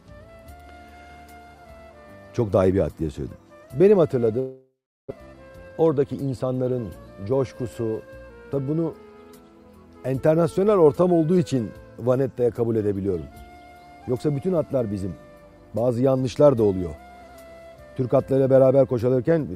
Çok daha iyi bir at diye söyledim. Benim hatırladığım oradaki insanların coşkusu, tabi bunu enternasyonel ortam olduğu için Vanetta'ya kabul edebiliyorum. Yoksa bütün atlar bizim. Bazı yanlışlar da oluyor. Türk atlarıyla beraber koşarken